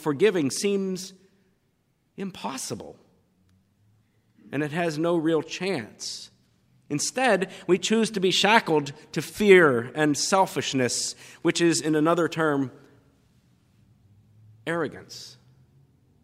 forgiving seems impossible, and it has no real chance. Instead, we choose to be shackled to fear and selfishness, which is, in another term, arrogance.